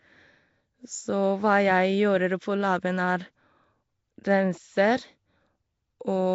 Så hva jeg gjør på laben, er renser å...